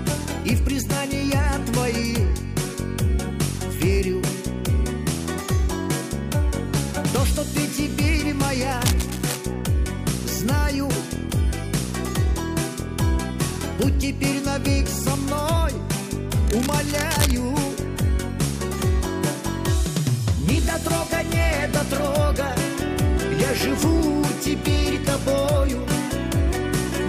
И в признания твои верю То, что ты теперь моя, знаю Будь теперь навек со мной, умоляю Не дотрога, не дотрога я живу теперь тобою